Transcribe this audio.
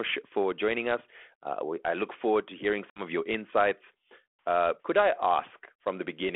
sh- for joining us. Uh, we, I look forward to hearing some of your insights. Uh, could I ask from the beginning,